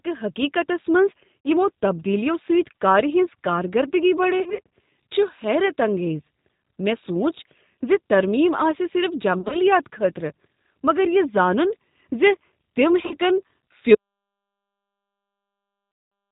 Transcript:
ہٮ۪كہٕ حقیقتس منز یمو٘ تبدیلیو سٕتۍ كارِ ہنز کارکردگی بڑٲوتھ چھُ حیرت انگیز۔ مےٚ سوچ زِ ترمیم آسہِ صرف جمالیات خٲطرٕ، مگر یہ زانُن ز تم ہیکن فیول